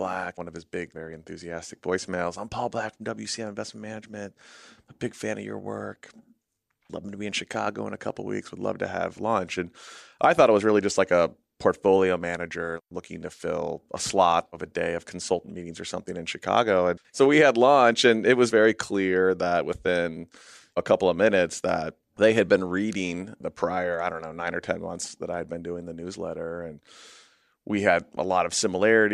Black, one of his big, very enthusiastic voicemails. I'm Paul Black from WCM Investment Management. I'm a big fan of your work. Love to be in Chicago in a couple weeks. Would love to have lunch. And I thought it was really just like a portfolio manager looking to fill a slot of a day of consultant meetings or something in Chicago. And so we had lunch, and it was very clear that within a couple of minutes that they had been reading the prior, I don't know, nine or 10 months that I had been doing the newsletter. And we had a lot of similarities